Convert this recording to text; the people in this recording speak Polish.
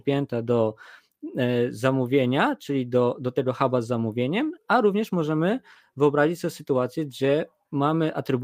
przypięta do e, zamówienia, czyli do, do tego huba z zamówieniem, a również możemy wyobrazić sobie sytuację, gdzie mamy atrybuty,